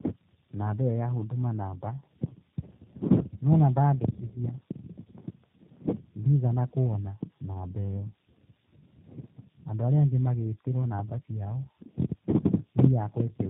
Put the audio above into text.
namba ĩyo ya Huduma namba, no ona ndandĩkithia ndigana kuona namba ĩyo. Andũ arĩa angĩ magĩtĩrwo namba ciao, niĩ yakwa